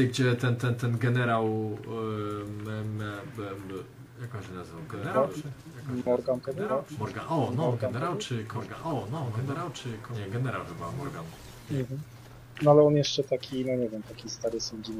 gdzie ten, ten, ten generał. jak on się nazywał? Generał czy? Morgan to był? Morgan. O, no, generał czy kom komandor? Nie, generał chyba Morgan. Nie wiem. No ale on jeszcze taki, no nie wiem, taki stary sędziwy